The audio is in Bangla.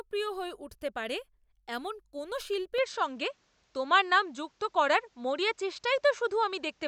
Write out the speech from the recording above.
জনপ্রিয় হয়ে উঠতে পারে এমন কোনও শিল্পীর সঙ্গে তোমার নাম যুক্ত করার মরিয়া চেষ্টাটাই তো শুধু আমি দেখতে